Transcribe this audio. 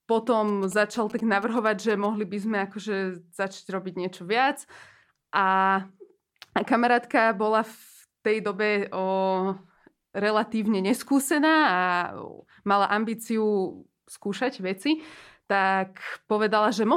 potom začal tak navrhovať, že mohli by sme akože začať robiť niečo viac. A, a kamarátka bola v tej dobe o, relatívne neskúsená a mala ambíciu skúšať veci, tak povedala, že